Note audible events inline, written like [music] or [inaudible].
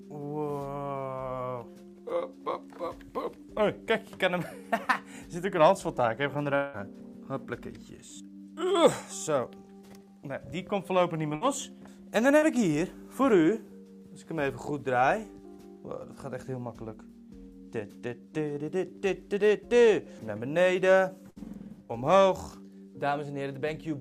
Wow. Oh, kijk, je kan hem... [laughs] er zit ook een heb hem gaan dragen plakketjes. zo. Nou, die komt voorlopig niet meer los. En dan heb ik hier voor u, als ik hem even goed draai. Wow, dat gaat echt heel makkelijk. Naar beneden, omhoog. Dames en heren, de BenQ